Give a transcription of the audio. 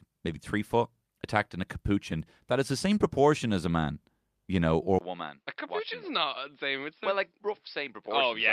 maybe three foot, attacked in a capuchin that is the same proportion as a man, you know, or woman. A capuchin's not the same. It's Well, like rough same proportions. oh yeah, like, you yeah, know,